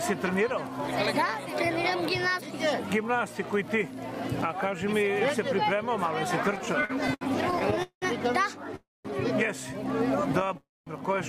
Jesi trenirao? Da, treniram gimnastiku. Gimnastiku i ti? A kaži mi, se pripremao malo, jesi trčao? Da. Jesi? Dobro,